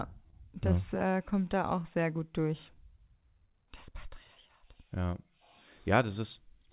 das ja. Äh, kommt da auch sehr gut durch. Das Patriarchat. Ja. Ja, das ist,